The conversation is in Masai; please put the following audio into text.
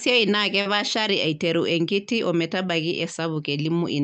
siai naa kepaashari aiteru enkiti ometabaiki esapuk elimu